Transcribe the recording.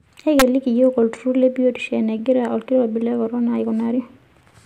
Ekeliki yiok oltururr lebiotisho enegira olkirobi lekorona aikunari.